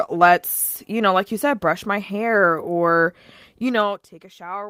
let's, you know, like you said, brush my hair or, you know, take a shower